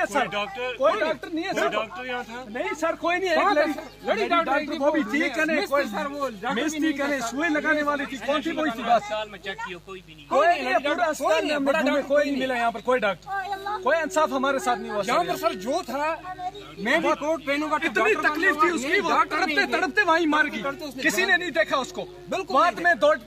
है sir doctor कोई doctor नहीं है सर डॉक्टर यहाँ था नहीं सर कोई नहीं है लड़ी डॉक्टर वो भी ठीक है सर वो मिस्त्री करे सुई लगाने वाली थी कौन सी कोई थी बात साल में चेक किया कोई भी नहीं कोई नहीं मिला यहाँ पर कोई डॉक्टर कोई इंसाफ हमारे साथ नहीं हुआ यहाँ पर सर जो था मैं भी कोट पहनूंगा तो इतनी तकलीफ थी उसकी डॉक्टर तड़पते तड़पते वहीं मार गई किसी ने नहीं देखा उसको बिल्कुल बाद में दौड़ते